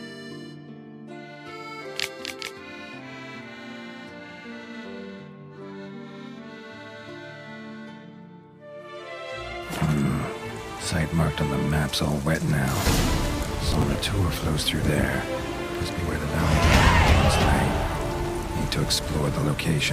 Site marked on the map's all wet now. Some tour flows through there. Must be where the valley is tonight. Need to explore the location.